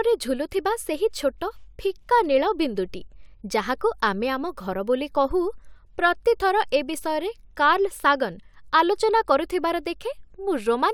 ଝୁଲୁଥିବା ସେହି ଛୋଟ ଫିକା ନୀଳ ବିନ୍ଦୁଟି, ଯାହାକୁ ଆମେ ଆମ ଘର ବୋଲି କହୁ', ପ୍ରତି ଥର ଏ ବିଷୟରେ କାର୍ଲ୍ ସାଗନ୍ ଆଲୋଚନା କରୁଥିବାର ଦେଖେ, ମୁଁ